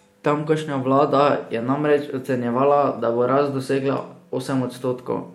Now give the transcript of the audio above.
Tamkajšnja vlada je namreč ocenjevala, da bo rast dosegla osem odstotkov.